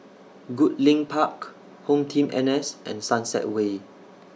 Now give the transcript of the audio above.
Goodlink Park HomeTeam N S and Sunset Way